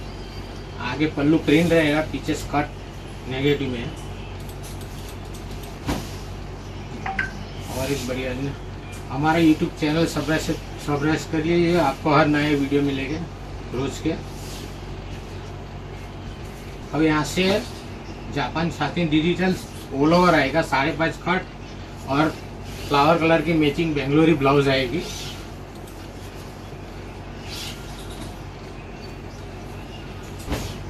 आगे पल्लू प्रिंट रहेगा पीछे स्कर्ट नेगेटिव में और एक बढ़िया हमारा यूट्यूब चैनल सब्सक्राइब कर लीजिए आपको हर नए वीडियो मिलेंगे रोज के अब यहाँ से जापान साथी डिजिटल ऑल ओवर आएगा साढ़े पाँच कट और फ्लावर कलर की मैचिंग बेंगलोरी ब्लाउज आएगी